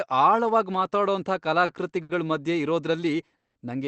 ಆಳವಾಗ್ ಮಾತಾಡೋಂಥ ಕಲಾಕೃತಿಗಳ್ ಮಧ್ಯೆ ಇರೋದ್ರಲ್ಲಿ ನಂಗೆ